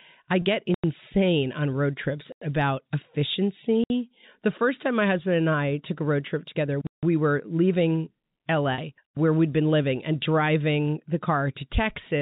I get insane on road trips about efficiency. The first time my husband and I took a road trip together, we were leaving LA, where we'd been living, and driving the car to Texas